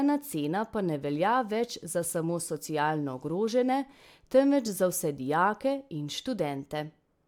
cena pa ne velja več za samo socialno ogrožene, temveč za vse dijake in študente.